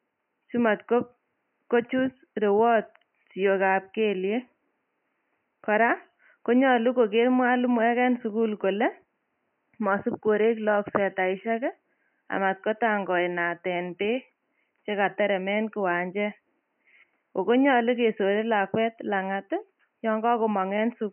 simokochut rewot siokab keliek. Kora konyolu koker mwalimuek en sukul kole mosip korek logok swetaisiek ii amat kotangoanaten beek chekaterem en kiwanjet. Ogo nyolu kesore lakwet en lang'at yon komong' en